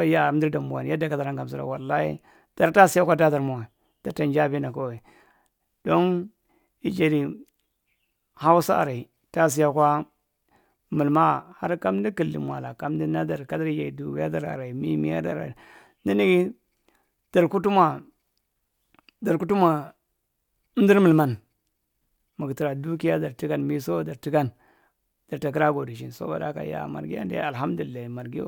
walaahi daradaa siakwa’daydarmamae datran najae vida kawa dan ijadi hausa’aray tasiakwa mulmaa’ har kamdu killi mola kamdu nadir kajar yeydura dar aray mimiyiadar aray ninigi darkurtu mwa darkurtu mwa emdir mulman mug tra dukia dar tukan miso dartukan darta kiraa gode chin sabohaka yaa margi yan deyi alhamdullai margi